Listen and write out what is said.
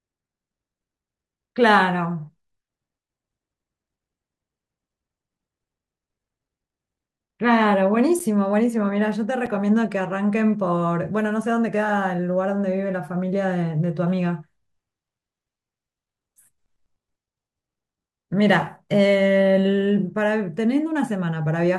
Claro, claro, buenísimo, buenísimo. Mira, yo te recomiendo que arranquen por, bueno, no sé dónde queda el lugar donde vive la familia de, de tu amiga. Mira, el- para, teniendo una semana para